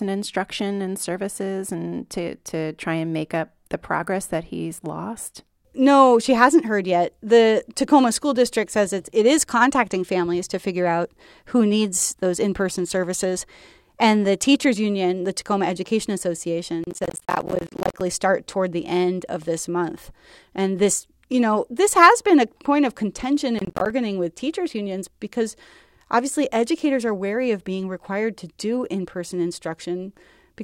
instruction and services and to, to try and make up the progress that he's lost? No, she hasn't heard yet. The Tacoma School District says it's, it is contacting families to figure out who needs those in person services. And the teachers union, the Tacoma Education Association, says that would likely start toward the end of this month. And this, you know, this has been a point of contention and bargaining with teachers unions because obviously educators are wary of being required to do in person instruction